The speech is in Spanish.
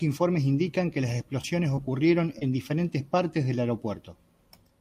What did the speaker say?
informes indican que las explosiones ocurrieron en diferentes partes del aeropuerto.